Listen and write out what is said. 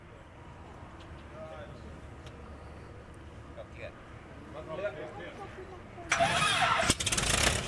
Yeah.